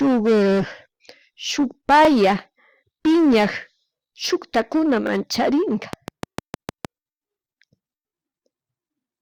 shuk, shuk paya piñak shuta kuna mancharinka,